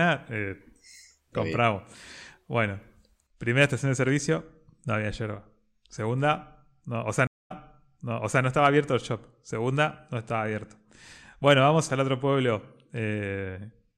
eh, compramos. Bueno, primera estación de servicio, no había hierba. Segunda, no, o sea, no estaba abierto el shop. Segunda, no estaba abierto. Bueno, vamos al otro pueblo. Eh,